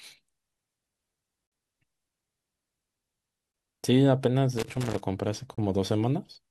Sí, apenas, de hecho, me lo compré hace como dos semanas.